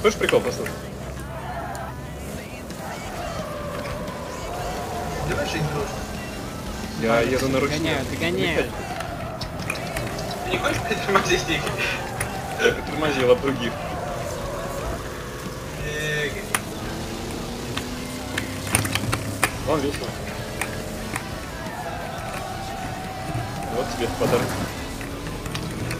тоже прикол послушай. Давай жизнь тоже. Я еду на руке. Гоняю, догоняю. Ты не хочешь притормозить них? Я притормозил от других. Вам весело. Вот тебе подарок.